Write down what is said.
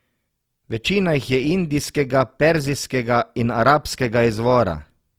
Večina jih je indijskega, perzijskega in arabskega izvora.